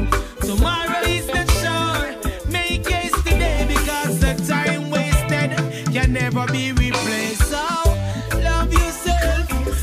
Tomorrow is not sure, make haste today because the time wasted can never be real.